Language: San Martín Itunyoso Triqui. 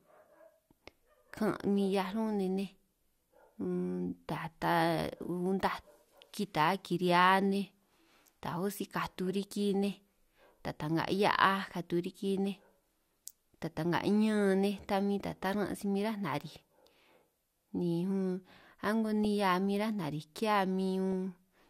kan' min 'hiaj únj nej nej unn ta taj untaj kita kiri'hia nej, taj un si katu riki nej taj ta'nga hia'aj katu riki nej, taj ta'nga ñan, nej ta min ta taran' si min ráj nariij ni unn a'ngo nihia min ráj nariij ki'hia min unn.